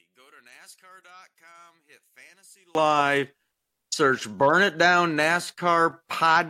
Go to NASCAR.com, hit fantasy live, search Burn It Down NASCAR